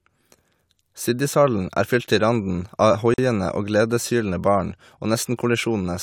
Siddishallen er fylt til randen av hoiende og gledeshylende barn, og nestenkollisjonene